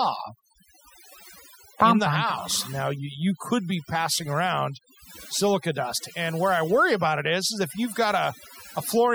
in the house, now you you could be passing around silica dust. And where I worry about it is, is if you've got a a flooring